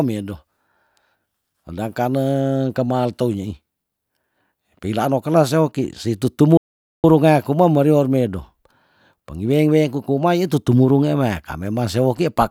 medo sedangkane kemal teu nyei peilaan no kelas seoki situ tumurung ngea kume merior medo pengiweng weng kuku ma itu tumurung nge weya kame ma seoki paka